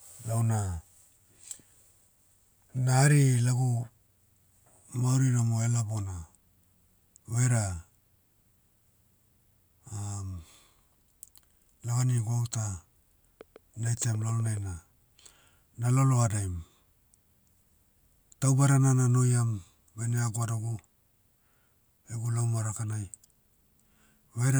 Launa, na hari lagu, mauri ramo ela bona, vaira, lagani gwauta, naitaiam lalonai na, na lalohadaim, tau badana nanoiam, baine hagoadagu, egu lauma rakanai, vaira